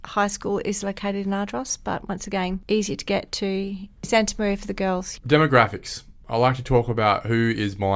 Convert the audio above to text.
High School is located in Ardross, but once again, easy to get to Santa Maria for the girls. Demographics. I like to talk about who is buying